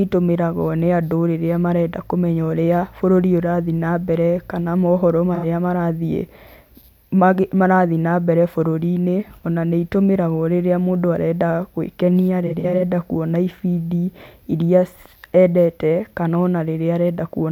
itũmagĩrwo nĩ andũ rĩrĩa marenda kũmenya ũrĩa bũrũri ũrathiĩ na mbere kana mohoro marĩa marathiĩ na mbere bũrũri-inĩ, ona nĩ itũmagĩrwo rĩrĩa mũndũ arenda gwĩkenia na rĩrĩa arenda kwona indo iria endete kana o na rĩrĩa arenda kuona